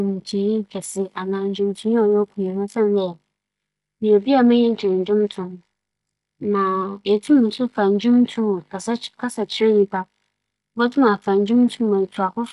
ͻdwontonyi tsitsir kyɛn dɛ mebɛyɛ obi a ͻka adan ho a ͻno so yɛ tsitsir. Siantsir nye dɛ, ndwom yɛ adze bi a sɛ edze wo ho kɛhyɛ mu na eyɛ no yie a, ͻma wo sika ankasa ankasa. Yɛhwɛ hɛn Ghana ha adwontofo a sika pii na wͻwͻ. Ma ͻtͻ do